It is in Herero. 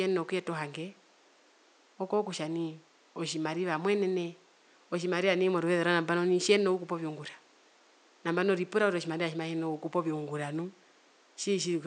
okuyeta ohange ookokutja nai otjimariva moyenene otjimariva nai moruveze rwa nambano tjiyenena okukupa oviungura nambano ripura uriri otjimariva tjimatjiyenene okukupaoviungura nu tjiri tjiri kutja